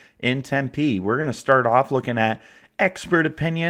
in Tempe. We're going to start off looking at expert opinions